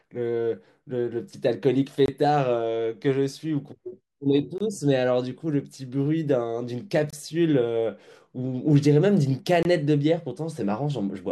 le, le, le petit alcoolique fêtard euh, que je suis ou qu'on qu'on est tous, mais alors du coup le petit bruit d'un- d'une capsule euh, ou, ou je dirais même d'une canette de bière, pourtant c'est marrant, j'en- je bois